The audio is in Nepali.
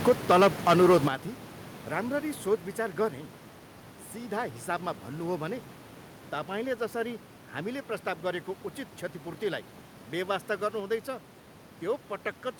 तलब अनुरोधमाथि राम्ररी सोचविचार गरेँ। सिधा हिसाबमा भन्नु हो भने तपाईँले जसरी हामीले प्रस्ताव गरेको उचित क्षतिपूर्तिलाई बेवास्ता गर्नुहुँदैछ, त्यो पटक्क